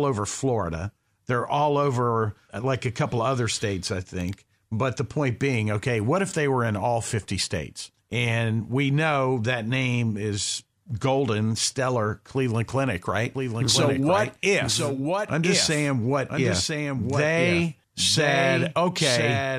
over Florida, they're all over uh, like a couple other states, I think. But the point being, okay, what if they were in all 50 states? And we know that name is golden, stellar Cleveland Clinic, right? Mm-hmm. So, what if, I'm just saying, what if they said, okay,